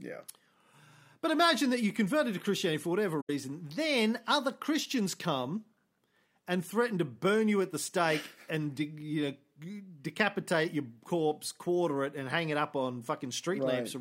Yeah. But imagine that you converted to Christianity for whatever reason, then other Christians come and threaten to burn you at the stake and de- you know, decapitate your corpse, quarter it, and hang it up on fucking street right. lamps